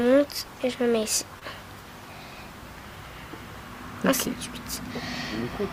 monte et je le mets ici. Ah, okay. si, tu